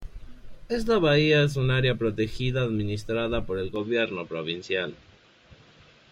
Esta bahía es un área protegida administrada por el gobierno provincial.